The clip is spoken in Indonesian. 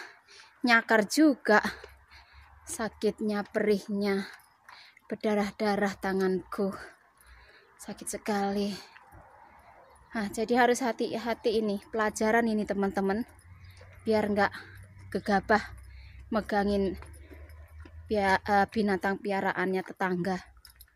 nyakar juga. Sakitnya, perihnya. Berdarah-darah tanganku sakit sekali nah jadi harus hati-hati ini pelajaran ini teman-teman biar nggak gegabah megangin binatang piaraannya tetangga